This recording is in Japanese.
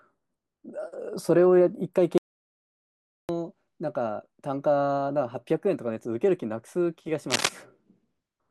それをや一回経の、なんか、単価、なんか800円とかのやつ受ける気なくす気がします。